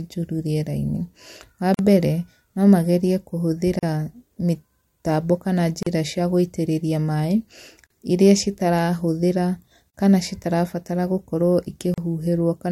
njũru rĩera-inĩ. Wambere no magerie kũhũthĩra mĩtambo kana njĩra cia gũitĩrĩria maĩ iria citarahũthĩra kana citirabatara gũkorwo ikĩhuhĩrwo kana